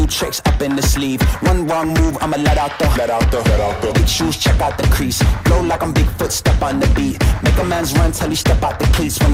few tricks up in the sleeve. One wrong move, I'ma let out the let out the let out the big shoes. Check out the crease. Blow like I'm Bigfoot, step on the beat. Make a man's run till he step out the cleats. When